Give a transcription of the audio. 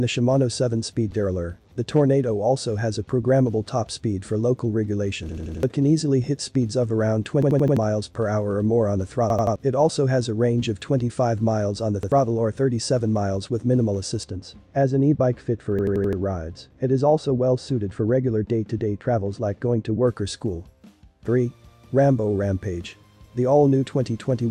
a Shimano 7-speed derailleur. The Tornado also has a programmable top speed for local regulations, but can easily hit speeds of around 22 miles per hour or more on the throttle. It also has a range of 25 miles on the throttle or 37 miles with minimal assistance. As an e-bike fit for adventure rides, it is also well suited for regular day-to-day -day travels like going to work or school. 3. Rambo Rampage. The all-new 2021